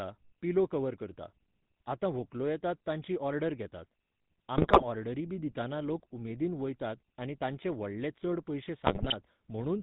पिलो cover करता. आतां व्हंकलो येतात तांची ऑर्डर घेतात. आमकां ऑर्डरी बी दिताना लोक उमेदीन वयतात आनी तांचे व्हडले चड पयशे सांगनात म्हणून